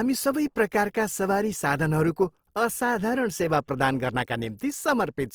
हामी सबै प्रकारका सवारी साधनहरूको असाधारण सेवा प्रदान गर्नाका निम्ति समर्पित